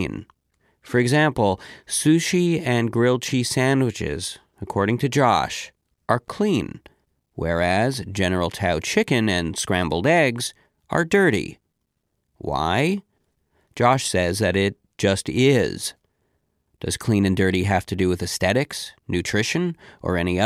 For example, sushi and grilled cheese sandwiches, according to Josh, are clean, whereas General Tao chicken and scrambled eggs are dirty. Why? Josh says that it just is. Does clean and dirty have to do with aesthetics, nutrition, or any